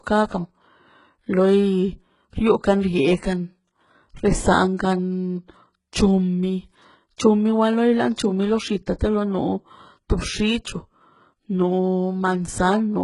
kakan loi riokan di yekan pesankan chomi chomi wa loi la chumi lo xita ta loi no to bxicho no manzan no